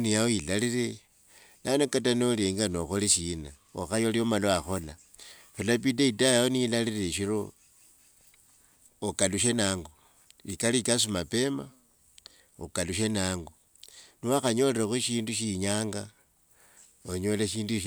yao ilarire, yaani kata nolenga nokhole shina, okhaywa lyo omala wakhola. Kalabida e taa yao ni ilarire shiro okalushe nango. wikale kasi mapema okalushe nango. Lwa khanyolrekho shindu she yinyanga onyola shindu sho